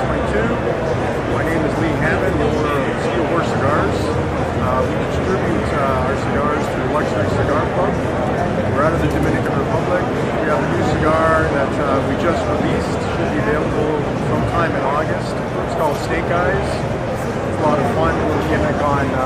2022. My name is Lee Hammond, We owner steel horse Cigars. Uh, we distribute uh, our cigars to Luxury Cigar Club. We're out of the Dominican Republic. We have a new cigar that uh, we just released. Should be available sometime in August. It's called Snake Eyes. It's a lot of fun